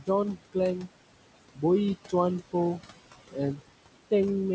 John Clang Boey Chuan Poh and Teng